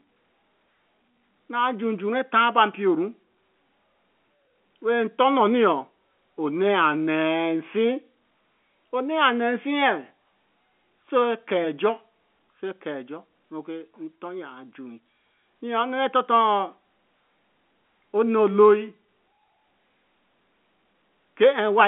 naā ju nju etaā ba npio ru wen tor nu niyo onne a neē sī. onne a ne si so kāa nj̄o. so kaa nj̄o. re ka o ku tor yen ar jure. yiyen o ne re ke tor tor or ne olōo JN wai